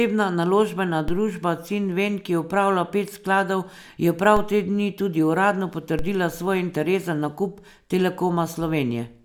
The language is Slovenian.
naložbena družba Cinven, ki upravlja pet skladov, je prav te dni tudi uradno potrdila svoj interes za nakup Telekoma Slovenije.